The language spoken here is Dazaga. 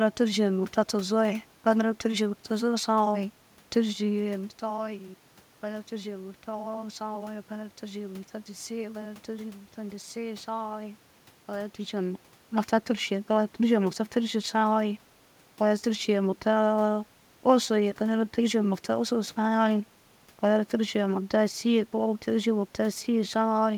tûrusuu ye murta tuzoo ye kadara tûrusuu murta tuzoo ye saã foo ye kadara tûrusuu ye murta foo ye kadara ye murta foo ye saã foo kadara tûrusuu ye murta disii ye kadara tûrusuu disii ye saã foo ye kadara tûrusuu ye murta tûrusuu ye kadara tûrusuu ye murta tûrusuu ye saã foo kadara tûrusuu ye murta wussu ye kadara tûrusuu ye murta wussu ye saã foo kadara tûrusuu ye murta yîsii ye kadara tûrusuu ye murta yîsii ye saã foo ye.